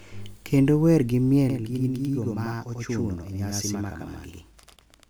Kendo wer gi miel gin gigo ma ochuno e nyasi makamagi.